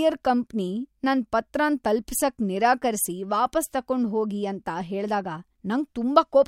company ನನ್ ಪತ್ರನ್ ತಲ್ಪಿಸಕ್ ನಿರಾಕರಿಸಿ ವಾಪಾಸ್ ತಕೊಂಡು ಹೋಗಿ ಅಂತ ಹೇಳ್ದಾಗ ನಂಗ್ ತುಂಬಾ ಕೋಪ